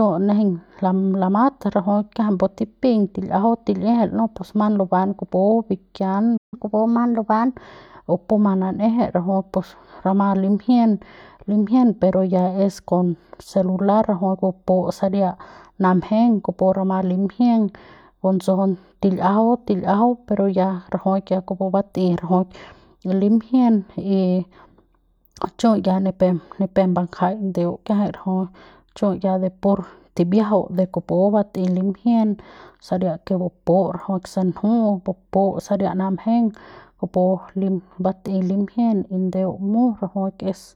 nejeiñ la lamat rajuik kiajai pu tipiñ til'iajau til'iejel no pus manuban kupu bikian kupu maluban o puma nan'eje rajuik pus ramat limjien limjien pero ya es kon celular rama buput saria namjen kupu rama limjien butsjun til'iajau til'iajau pero ya rajuik ya kupu bat'ei rajuik ya limjien y chu ya ni pep ni pep bnagjai ndeu kiajai rajui chu ya de pur timbiajau de kupu batei limjien saria ke buput rajuik se nju'u bupu saria namjen kupu lim bat'ei limjien y ndeu mu rajui es